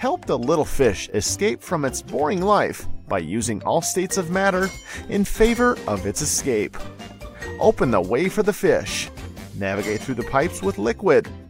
help the little fish escape from its boring life by using all states of matter in favor of its escape. Open the way for the fish Navigate through the pipes with liquid.